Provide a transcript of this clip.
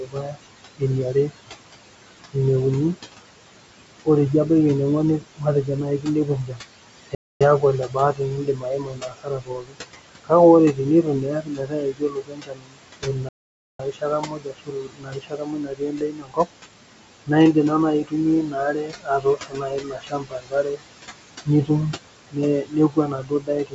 dukuya, eni are, ene uni, ore ijo ebaiki eniong'uan ni matejo nai kinepu enchan niaku ole baati niindim aima ina hasara pookin. Kake ore tenitu naa iar metaa itu elotu enchan ina rishata muj ashu ina rishata muuj natii endaa ino enkop naa iindim naa nai aitumia ina are atoosho nai ina shamba enkare nitum, neeku enaduo daa etii nyoo